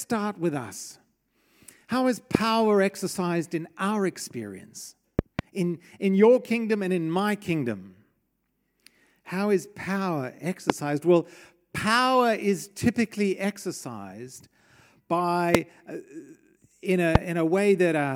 start with us. How is power exercised in our experience, in, in your kingdom and in my kingdom? How is power exercised? Well, power is typically exercised by, uh, in, a, in a way that